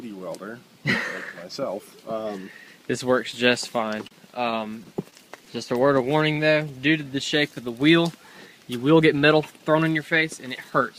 welder, like myself. Um, this works just fine. Um, just a word of warning though, due to the shape of the wheel, you will get metal thrown in your face and it hurts.